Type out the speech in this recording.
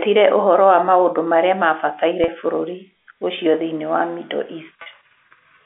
ũhoro wa maũndũ marĩa mabataire bũrũri ũcio thĩinĩ wa Middle East.